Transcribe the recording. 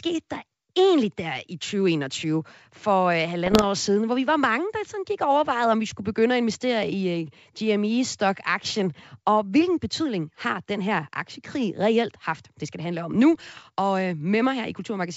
skete der egentlig der i 2021, for øh, halvandet år siden, hvor vi var mange, der sådan gik og overvejede, om vi skulle begynde at investere i øh, GME Stock Action, og hvilken betydning har den her aktiekrig reelt haft? Det skal det handle om nu, og øh, med mig her i Kulturmagasinet